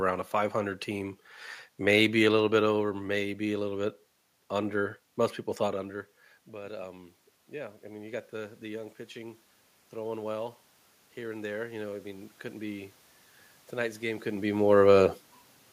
around a 500 team, maybe a little bit over, maybe a little bit under. Most people thought under, but um, yeah, I mean, you got the the young pitching throwing well here and there. You know, I mean, couldn't be tonight's game couldn't be more of a